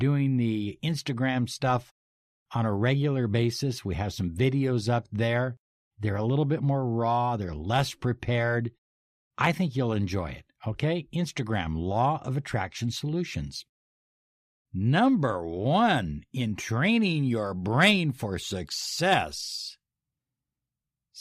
doing the Instagram stuff on a regular basis. We have some videos up there. They're a little bit more raw, they're less prepared. I think you'll enjoy it. Okay? Instagram, Law of Attraction Solutions. Number one in training your brain for success